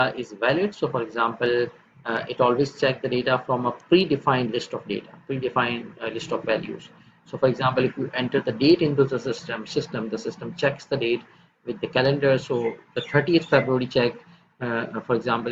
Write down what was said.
is valid. So for example, uh, it always checks the data from a predefined list of data, predefined uh, list of values. So for example, if you enter the date into the system, system, the system checks the date with the calendar. So the 30th February check uh, for example,